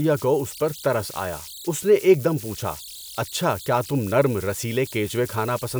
کو اس پر ترس آیا، اُس نے ایک دم پوچھا، اچھا کیا تم نرم رسیلے کیچوے کھانا پسند